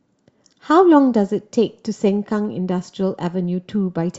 how long does it take to Sengkang Industrial Avenue Two by